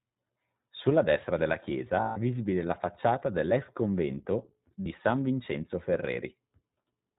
Sulla destra della chiesa visibile la facciata dell'ex-convento di San Vincenzo Ferreri.